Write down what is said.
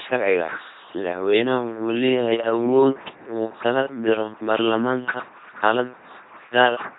sharciga ah. Madaxweynaha wuxuu leeyahay awood uu ku kala diro baarlamaanka xaalado gaar ah,